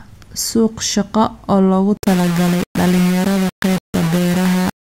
suuq shaqo oo loogu talagalay dhalinyarada qaybta beeraha.